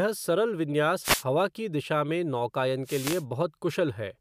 यह सरल विन्यास हवा की दिशा में नौकायन के लिए बहुत कुशल है।